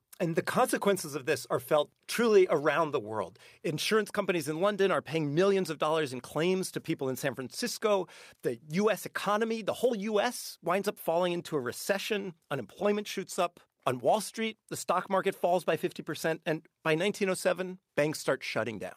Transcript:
And the consequences of this are felt truly around the world. Insurance companies in London are paying millions of dollars in claims to people in San Francisco. The U.S. economy, the whole U.S., winds up falling into a recession. Unemployment shoots up. On Wall Street, the stock market falls by 50%. And by 1907, banks start shutting down.